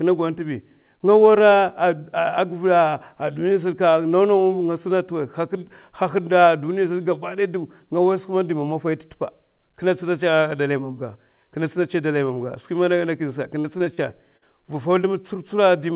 maffa bi a duniya gabaday ngaway skwi man mafahi te pa m'bela ngasa. va fau zlebad a ma ga a kine tsuna. ndawa n- dara man fa tsina, va fau zlebad tsurtsura di